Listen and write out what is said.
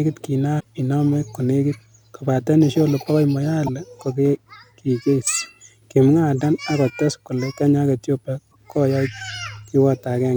kinaam inome konekit, kobaten Isiolo bogoi Moyale kokegiges," Kimwa Adan, ak kotes kole Kenya ak Ethiopia koyai kiwoto agenge